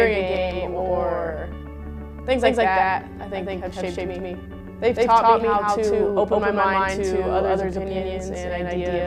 during a game or things like that, I think have shaped me They've taught me how to open my mind to others' opinions and